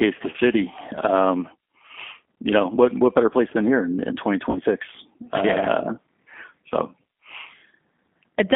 the city. Um, you know, what what better place than here in, in 2026? Yeah. Uh, so it